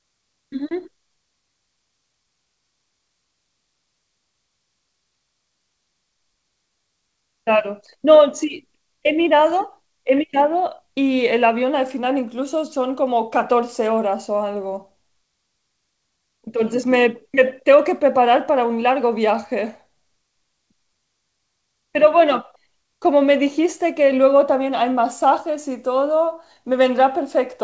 Ujú. Claro. No, sí, he mirado, he mirado y el avión al final incluso son como 14 horas o algo. Entonces me, me tengo que preparar para un largo viaje. Pero bueno, como me dijiste que luego también hay masajes y todo, me vendrá perfecto.